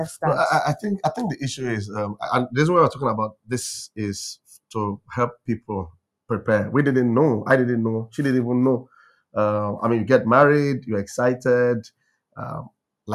understand I, I, think i think the issue is um, and this is what we're talking about this is to help people prepare we didn't know i didn't know she didn't even know uh, I mean, you get married, you're excited. Um,